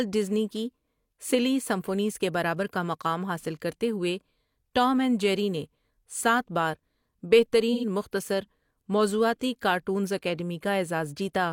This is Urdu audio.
ڈذنی کی سلی سمفونیس کے برابر کا مقام حاصل کرتے ہوئے، ٹوم اینڈ جیری نے سات بار بہترین مختصر موضوعاتی کارٹونس اکیڈمی کا اعزاز جیتا ۔